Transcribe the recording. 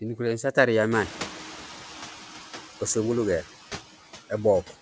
Sinukuréén sa tariya mé: gasobul ugéé, ébook,